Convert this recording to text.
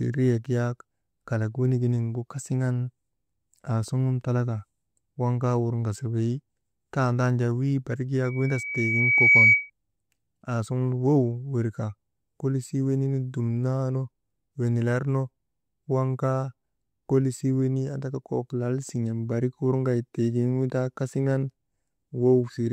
tii riyek yaak kalak weniginiŋgu kasiŋan aasuŋun talaka waŋ kaa wurŋasa weyi. Tandaanu jaa wii barik windas tiigin kokon aasuŋun wow wirka kolisii weniinu dumnaanu winilarnu waŋ kaa kulisii wenii andaka kok lal siŋen barik wuŋay tii gin windaa kasiŋan wow